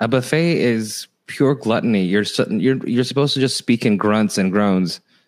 A buffet is pure gluttony. You're you're you're supposed to just speak in grunts and groans.